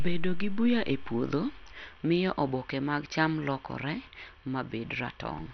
Bedo gi buya e puodho miyo oboke mag cham lokore ma bed ratong'.